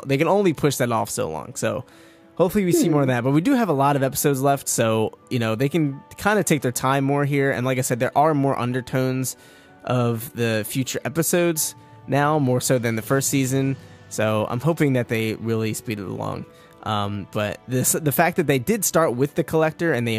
they can only push that off so long. So hopefully we see more of hmm. that. But we do have a lot of episodes left, so you know they can kind of take their time more here. And like I said, there are more undertones of the future episodes now, more so than the first season. So I'm hoping that they really speed it along. Um, but this, the fact that they did start with the collector and they